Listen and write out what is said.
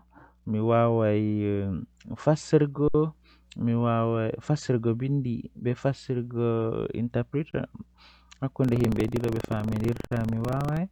lewru be danyi